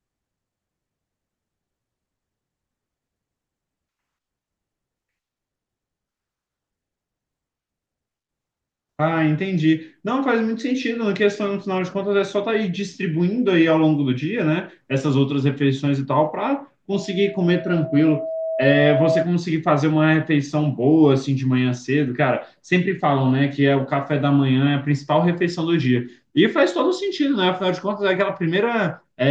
Ah, entendi. Não faz muito sentido, na questão, no final de contas, é só estar aí distribuindo aí ao longo do dia, né? Essas outras refeições e tal, para conseguir comer tranquilo. É, você conseguir fazer uma refeição boa, assim, de manhã cedo, cara. Sempre falam, né, que é o café da manhã é a principal refeição do dia. E faz todo sentido, né? Afinal de contas, é aquela primeira é,